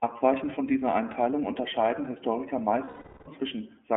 Abweichend von dieser Einteilung unterscheiden Historiker meist zwischen